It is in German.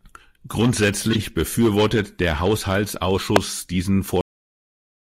Grundsätzlich befürwortet der Haushaltsausschuss diesen Vorschlag.